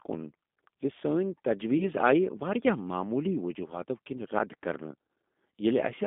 کن ز سٲنۍ تجویز آیہ واریاہ معمولی وجوہاتو کِنۍ رد کرنہٕ ییٚلہ اسہ